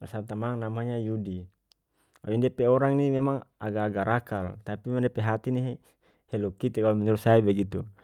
tamang namanya yudi ah ini dia pe orang ini memang agak-agak rakal tapi memang di pe hati ini hello kitty kalu menurut saya begitu